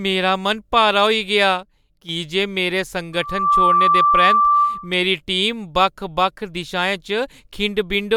मेरा मन भारा होई गेआ की जे मेरे संगठन छोड़ने दे परैंत्त मेरी टीम बक्ख-बक्ख दिशाएं च खिंड-बिंड